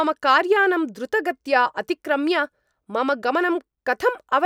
मम कार्यानम् द्रुतगत्या अतिक्रम्य मम गमनं कथम्